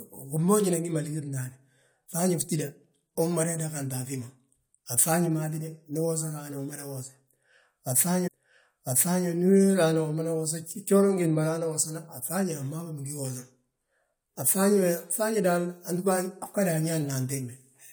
gimboonjina fi ma lígir ndaani, fŧafñi ftída, unmada daganti a fi ma. A fŧafñi ma hatíde, ndi wosi raana umada wose, a fŧafñe ndi wili raana umada wosa gjif, ndi gjooran giindi raana wosana, a fŧafñi ma a fmaafi ungi fwosa mo. A fŧafñi, fŧafñi daal antúga fgadu a añaanna antiimbi.